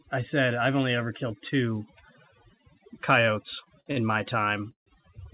i said i've only ever killed two coyotes in my time,